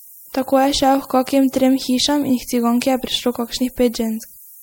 Tako je šel h kakim trem hišam in h Ciganki je prišlo kakšnih pet žensk.